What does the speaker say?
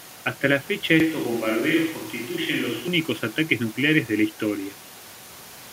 Hasta la fecha estos bombardeos constituyen los únicos ataques nucleares de la historia.